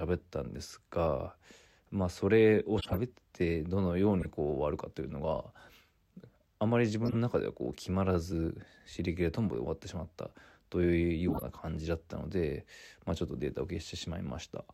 喋ったんですが、まあ、それを喋ってどのようにこう終わるかというのがあまり自分の中ではこう決まらず尻切れトンボで終わってしまった。というような感じだったので、まあ、ちょっとデータを消してしまいました。